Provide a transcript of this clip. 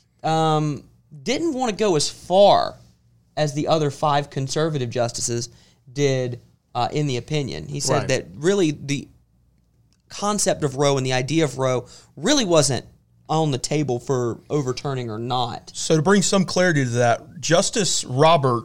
um, didn't want to go as far as the other five conservative justices did uh, in the opinion. He said right. that really the concept of Roe and the idea of Roe really wasn't on the table for overturning or not. So to bring some clarity to that, Justice Roberts